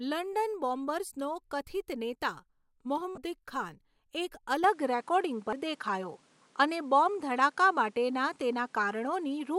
London બોમ્બર્સનો કથિત નેતા, મોહમ્મદ સિદ્દિક ખાન, એક અલગ રેકોર્ડિંગ પર દેખાયો અને બોમ્બ ધડાકા માટેના તેના કારણોની